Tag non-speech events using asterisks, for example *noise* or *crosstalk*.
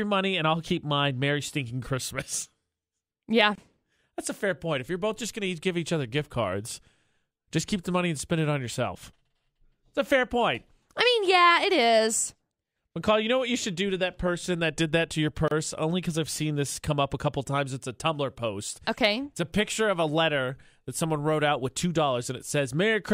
your money and I'll keep mine. Merry stinking Christmas. *laughs* Yeah. That's a fair point. If you're both just going to give each other gift cards, just keep the money and spend it on yourself. It's a fair point. I mean, yeah, it is. McCall, you know what you should do to that person that did that to your purse? Only because I've seen this come up a couple times. It's a Tumblr post. Okay. It's a picture of a letter that someone wrote out with two dollars, and it says, "Merry